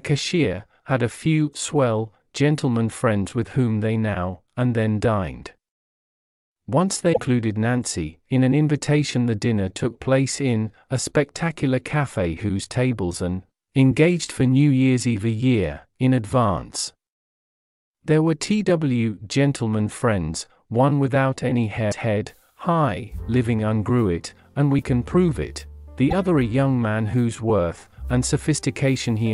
cashier, had a few swell, gentlemen friends with whom they now and then dined. Once they included Nancy, in an invitation the dinner took place in a spectacular cafe whose tables and engaged for New Year's Eve a year in advance. There were TW gentlemen friends, one without any hair head, high, living ungrew it, and we can prove it, the other a young man whose worth, and sophistication he